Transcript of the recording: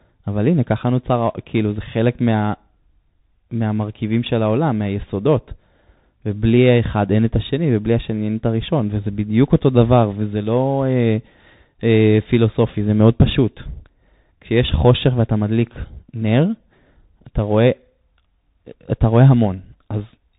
אבל הנה, ככה נוצר, כאילו, זה חלק מה, מהמרכיבים של העולם, מהיסודות. ובלי האחד אין את השני, ובלי השני אין את הראשון, וזה בדיוק אותו דבר, וזה לא אה, אה, פילוסופי, זה מאוד פשוט. כשיש חושך ואתה מדליק נר, אתה רואה, אתה רואה המון. אז